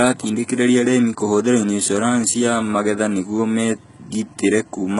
iratindĩkĩrĩria arĩmi kũhũthĩra inicuoranici ya magetha nĩguo megitĩre kumana